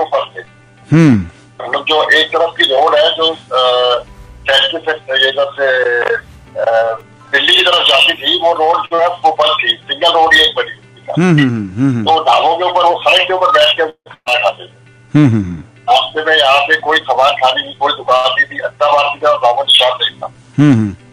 ऊपर थे मतलब जो एक तरफ की रोड है जो फैक्ट्री से दिल्ली की तरफ जाती थी वो रोड जो है वो बंद थी सिंगल रोड ही एक बनी हम्म, हम्म, हम्म, तो ढाबों के ऊपर वो सड़क के ऊपर बैठ के हम खाना खाते थे रास्ते में यहाँ पे कोई सामान खाने की कोई दुकान नहीं थी अट्टा मार्केट और ढाबों की शॉप नहीं था